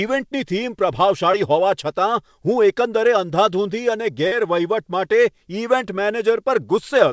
ઈવેન્ટની theme પ્રભાવશાળી હોવા છતાં હું એકંદર અંધાધૂંધી અને ગેરવહીવટ માટે ઈવેન્ટ મેનેજર પર ગુસ્સે